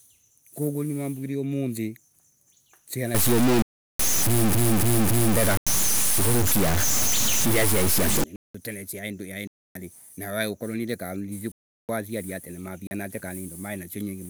Koguo ni nwambugire umuthi, ciana cia umuthi ni mbega, ngurukia iriaciai cia tene cii, ciai ndumari na wai ukoroniri kaa ndici koaciari atene mariaria atia ka ani indo mai nacio nyingi